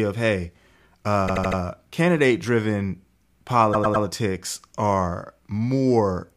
of hey, uh, candidate-driven politics are more